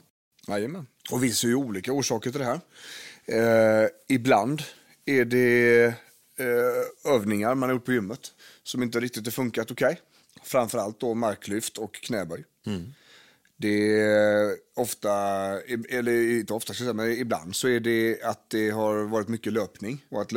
Jajamän. Och vi ser ju olika orsaker till det här. Eh, ibland är det eh, övningar man har gjort på gymmet som inte riktigt har funkat okej. Okay. Framförallt då marklyft och knäböj. Mm. Det är ofta, eller inte ofta, säga, men ibland så är det att det har varit mycket löpning och att